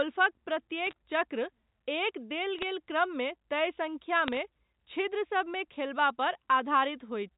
गोल्फक प्रत्येक चक्र, एक देल गेल क्रममे तय सङ्ख्यामे छिद्र सभमे खेलबा पर आधारित होइत